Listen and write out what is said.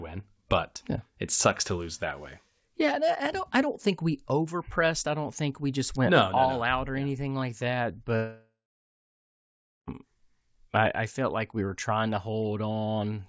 win, but yeah. it sucks to lose that way. Yeah, and I don't. I don't think we overpressed. I don't think we just went no, no, all no. out or yeah. anything like that. But um, I, I, felt like we were trying to hold on